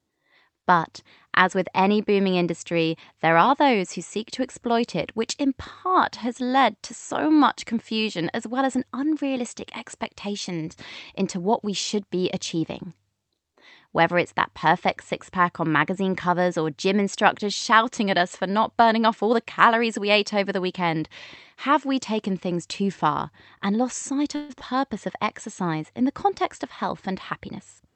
But as with any booming industry, there are those who seek to exploit it, which in part has led to so much confusion as well as an unrealistic expectation into what we should be achieving. Whether it's that perfect six pack on magazine covers or gym instructors shouting at us for not burning off all the calories we ate over the weekend, have we taken things too far and lost sight of the purpose of exercise in the context of health and happiness?